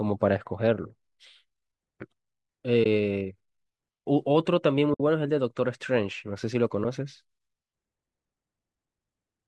como para escogerlo. Eh, u- otro también muy bueno es el de Doctor Strange, no sé si lo conoces.